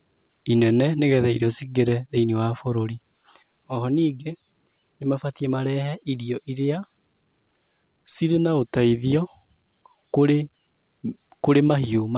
inene nĩgetha irio cingĩre thĩiniĩ wa bũrũri. Oho ningĩ, nĩmabatiĩ marehe irio irĩa cirĩ na ũtheithio kũrĩ kũrĩ mahiũ